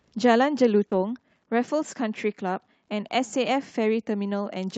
Jalan Jelutong Raffles Country Club and S A F Ferry Terminal And